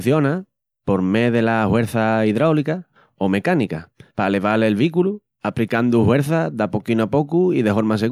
enhunciona por mé dela huerça idráulica o mecánica p'aleval el vículu apricandu huerça d'a poquinu a pocu i de horma